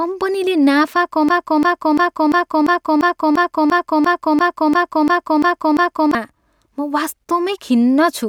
कम्पनीले नाफा कमाएता म वास्तवमै खिन्न छु।